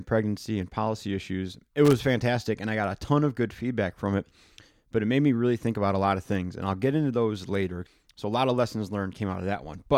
pregnancy and policy issues. It was fantastic, and I got a ton of good feedback from it, but it made me really think about a lot of things, and I'll get into those later. So, a lot of lessons learned came out of that one.